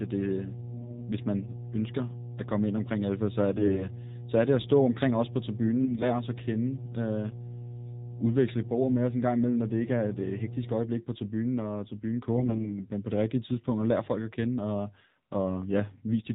siger, det, hvis man ønsker at komme ind omkring Alfa, så er det, så er det at stå omkring os på tribunen, lære os at kende, øh, udveksle borger med os en gang imellem, når det ikke er et, øh, hektisk øjeblik på tribunen, og tribunen koger, men, men på det rigtige tidspunkt, og lære folk at kende, og, og ja, vise dit